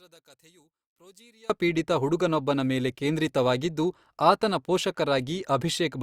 ಕಥೆಯು ಪ್ರೊಜೀರಿಯಾ ಪೀಡಿತ ಹುಡುಗನೊಬ್ಬನ ಮೇಲೆ ಕೇಂದ್ರಿತವಾಗಿದ್ದು, ಆತನ ಪೋಷಕರಾಗಿ ಅಭಿಷೇಕ್